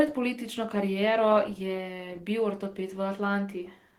politično kariero je bil ortoped v Atlanti.